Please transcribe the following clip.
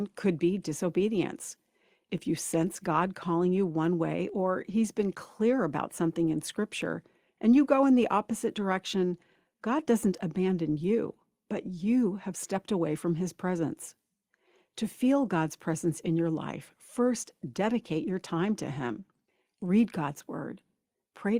could be disobedience. If you sense God calling you one way, or he's been clear about something in Scripture, and you go in the opposite direction, God doesn't abandon you, but you have stepped away from his presence. To feel God's presence in your life, first dedicate your time to him. Read God's Word. Pray